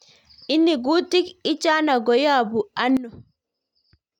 Ini, kutik ichano koyapung anoo?